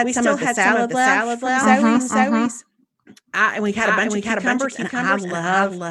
We still had some of the salad left from uh-huh. Zoe's. Uh-huh. I, and we had a bunch of cucumbers, and I